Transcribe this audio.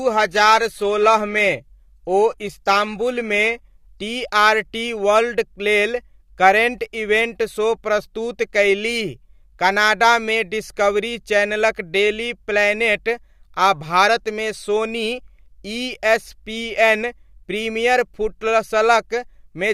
हजार सोलहमे, ओ इस्ताम्बुलमे टीआरटी वर्ल्डक लेल करेण्ट इवेण्ट शो प्रस्तुत कयलीह, कनाडामे डिस्कवरी चैनलक डेली प्लैनेट आ भारतमे सोनी ईएसपीएन प्रीमियर फुटसलक